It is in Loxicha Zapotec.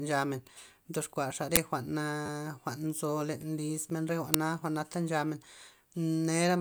chamen, ndox kuaxa re jwa'na jwa'n nzo lismen re jwa'na jwa'nata nchamen, nera